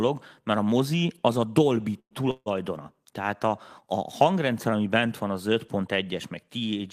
dolog, mert a mozi az a Dolby tulajdona. Tehát a, a hangrendszer, ami bent van, az 5.1-es, meg THX,